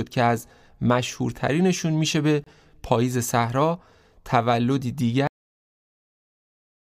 که از مشهورترینشون میشه به پاییز صحرا تولدی دیگر